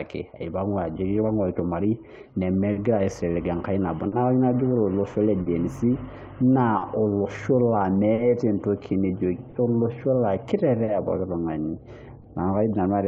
ketaaraki ipangu olchumari nemegira aisilig enkai nabo neaku kajo ore olosho le genz naa olosho naa meeta entoki nijoki neaky kaidim nanu